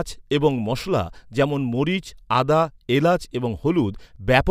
এবং মশলা যেমন মরিচ, আদা, এলাচ এবং হলুদ